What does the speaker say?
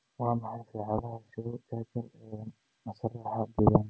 waa maxay saacadaha show Churchil ee masraxa deegaanka